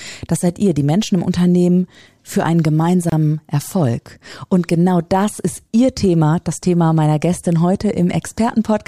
Das seid ihr, die Menschen im Unternehmen, für einen gemeinsamen Erfolg. Und genau das ist ihr Thema, das Thema meiner Gästin heute im Expertenpodcast.